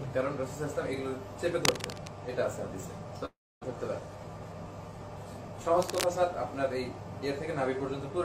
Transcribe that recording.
কারণ রসুল ইসলাম এগুলো চেপে ধরতেন এটা আছে হাদিসে তো ধরতে পারেন সহজ কথা স্যার আপনার এই ইয়ে থেকে নাভি পর্যন্ত